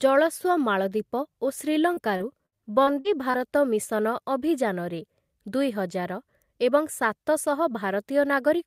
ଜଳଶ୍ଵ ମାଳଦୀପ ଓ ଶ୍ରୀଲଙ୍କାରୁ ବନ୍ଦେ ଭାରତ ମିଶନ ଅଭିଯାନରେ ଦୁଇହଜାର ଏବଂ ସାତଶହ ଭାରତୀୟ